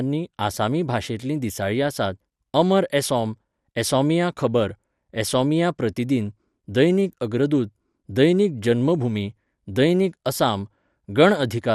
आसामी भाशेंतलीं दिसाळीं आसात, अमर असॉम, असॉमिया खबर, असॉमिया प्रतिदिन, दैनिक अग्रदूत, दैनिक जनमभूमी, दैनिक असाम, गण अधिकार,